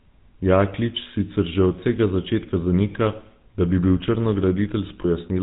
Jaklič sicer že od vsega začetka zanika, da bi bil črnograditelj s pojasnilom,